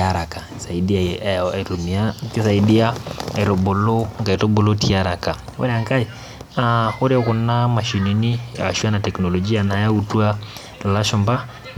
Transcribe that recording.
tiaraka , kisaidia aitumia, kisaidia aitubulu nkaitubulu tiaraka . Ore enkae aa ore kuna mashinini ashu ena teknolojia ilashumba